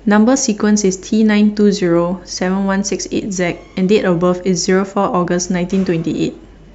Number sequence IS T nine two Zero seven one six eight Z and Date of birth IS Zero four August nineteen twenty eight